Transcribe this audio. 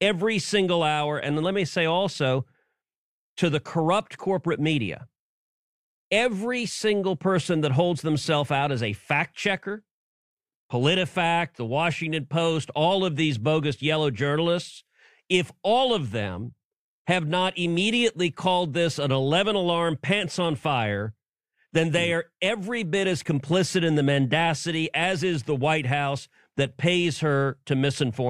every single hour. And let me say also to the corrupt corporate media every single person that holds themselves out as a fact checker, PolitiFact, the Washington Post, all of these bogus yellow journalists if all of them have not immediately called this an 11 alarm pants on fire, then they hmm. are every bit as complicit in the mendacity as is the White House that pays her to misinform